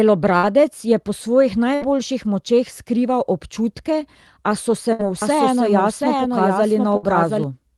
Belobradec je po svojih najboljših močeh skrival občutke, a so se mu vseeno jasno pokazali na obrazu.